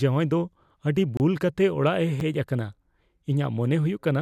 ᱡᱟᱶᱟᱭ ᱫᱚ ᱟᱹᱰᱤ ᱵᱩᱞ ᱠᱟᱛᱮ ᱚᱲᱟᱜ ᱮ ᱦᱮᱪ ᱟᱠᱟᱱᱟ ᱾ ᱤᱧᱟᱹᱜ ᱢᱚᱱᱮ ᱦᱩᱭᱩᱜ ᱠᱟᱱᱟ